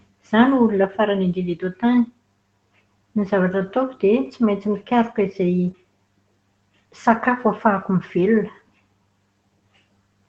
Izaho no olona farany indrindra eto an-tany. Ny zavatra ataoko dia tsy maintsy mikaroka izay sakafo ahafahako mivelona.